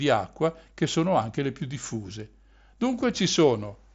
di acqua, che sono anche le più diffuse. Dunque ci sono